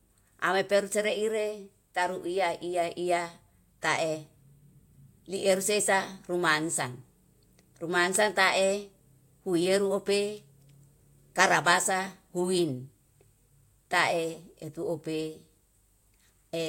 am eperu sereire taruia iya iya iya tae liersesa rumansa rumansa tae uheru ope karabasa huin tae etuope